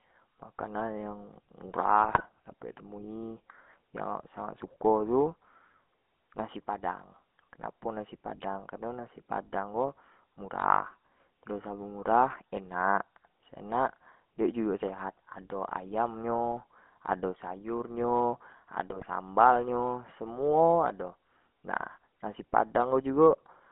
Makanan yang murah dapat di temui yang sayo sangat suko tu, nasi padang, kenapo nasi padang, kareno nasi padang ko, murah, terus selain murah enak, habis enak dio jugo sehat ado ayam nyo, ado sayur nyo, ado sambal nyo, semuo ado, nah nasi padang ko jugo,